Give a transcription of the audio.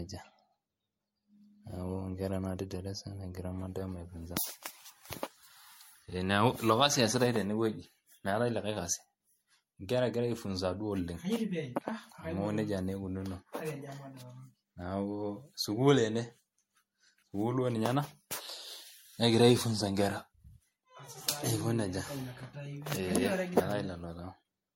nejia niaku inkera natii cs]darasa negira madam aefunza eh neaku ilo kasi eesitae tenewueji meetae likae kasi inkera egirae aefunza duo oleng amu nejia naa ikununo naaku sukuul ene sukuul duo ninye ena negirae aefunza inkera aiko nejia eh metaa ilelo taa.